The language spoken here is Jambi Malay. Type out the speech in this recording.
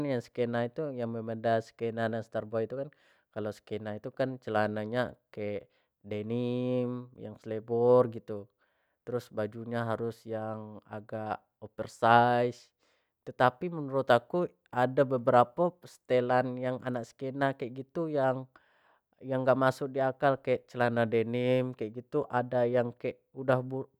skena itu yang membeda skena dengan star boy tu kan. yang mebedakan skena dengan tar boy tu kan celana nya kek denim yang slebor gitu terus baju nya harus yang agak oversize, tetapi menurut aku ada beberapo stelan yang anak skena kek gitu yang dak amsuk di akla kayak celana denim gitu ada yang udah